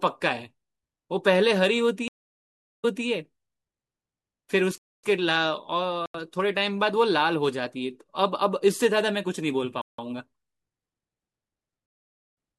पक्का है वो पहले हरी होती है फिर उसके ला और थोड़े टाइम बाद वो लाल हो जाती है तो अब अब इससे ज्यादा मैं कुछ नहीं बोल पाऊंगा